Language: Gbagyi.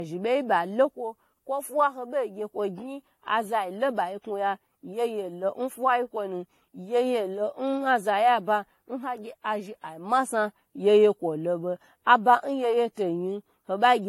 azhibe yi ba loko, kwo n fuwa be gyn azalo ba kuya yeyelo nfuwa yi kwo nu yeye lo naza yi aba n hagye azhi a masan yeye kwolo ba aban yeye toyin oba gye